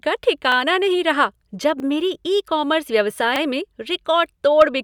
का ठिकाना नहीं रहा जब मेरे ई कॉमर्स व्यवसाय में रिकॉर्ड तोड़